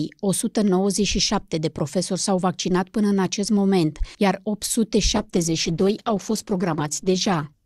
197 de profesori s-au vaccinat până în acest moment, iar 872 au fost programați deja.